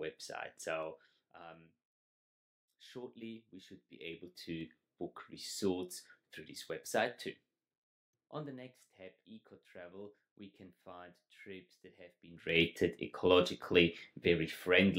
website. So um, shortly, we should be able to book resorts through this website too. On the next tab, Eco Travel, we can find trips that have been rated ecologically very friendly.